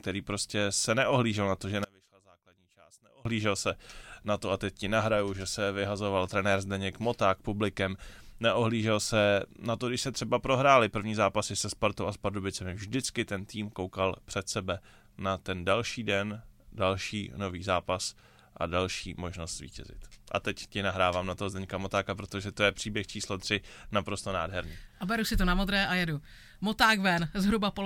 který prostě se neohlížel na to, že nevyšla základní část, neohlížel se na to a teď ti nahraju, že se vyhazoval trenér Zdeněk Moták publikem, neohlížel se na to, když se třeba prohráli první zápasy se Spartou a Spardubicemi. Vždycky ten tým koukal před sebe na ten další den, další nový zápas a další možnost zvítězit. A teď ti nahrávám na to Zdeňka Motáka, protože to je příběh číslo 3, naprosto nádherný. A beru si to na modré a jedu. Moták ven, zhruba